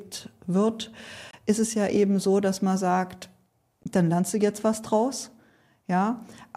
wird, ist es ja eben so, dass man sagt, dann lernst du jetzt was draus. Ja,